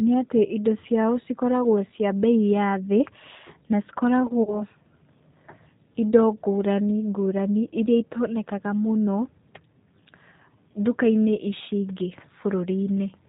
nĩ atĩ indo ciao cikoragwo cia mbei ya thĩ na cikoragwo indo ngũrani ngũrani iria itonekaga mũno duka-inĩ ici ingĩ bũrũri-inĩ.